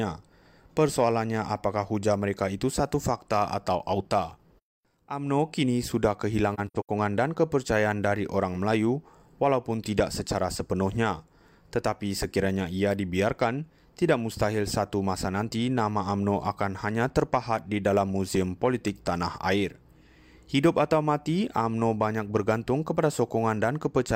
Persoalannya apakah hujah mereka itu satu fakta atau auta. AMNO kini sudah kehilangan sokongan dan kepercayaan dari orang Melayu walaupun tidak secara sepenuhnya. Tetapi sekiranya ia dibiarkan, tidak mustahil satu masa nanti nama AMNO akan hanya terpahat di dalam museum politik tanah air. Hidup atau mati, AMNO banyak bergantung kepada sokongan dan